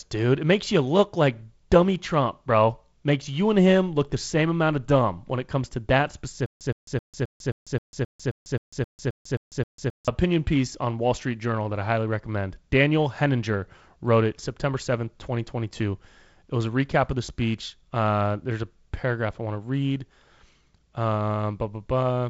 dude. It makes you look like dummy Trump, bro. Makes you and him look the same amount of dumb when it comes to that specific opinion piece on Wall Street Journal that I highly recommend. Daniel Henninger wrote it September 7th, 2022. It was a recap of the speech. Uh, there's a paragraph I want to read. Um, blah, blah, blah.